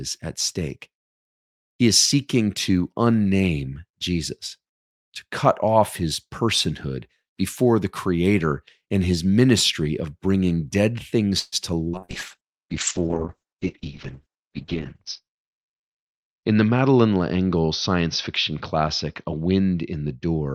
is at stake. He is seeking to unname Jesus, to cut off his personhood before the Creator and his ministry of bringing dead things to life before it even begins. In the Madeleine L'Engle science fiction classic, A Wind in the Door,